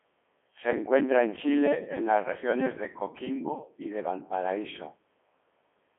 Se encuentra en Chile en las regiones de Coquimbo y de Valparaíso.